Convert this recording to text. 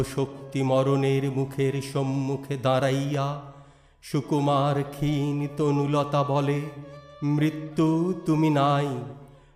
সর্বশক্তি মরণের মুখের সম্মুখে দাঁড়াইয়া সুকুমার ক্ষীণ তনুলতা বলে মৃত্যু তুমি নাই